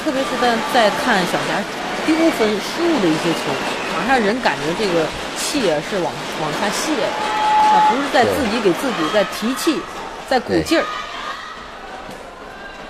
特别是在在看小霞丢分、失误的一些球，场上人感觉这个。气也是往往下泄的，他不是在自己给自己在提气，在鼓劲儿。